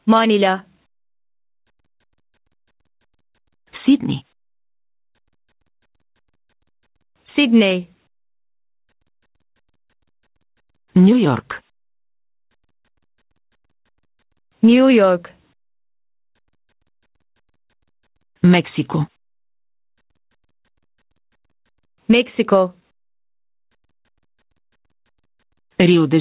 Manila. Sydney. Sydney. New York. New York. México. México. Río de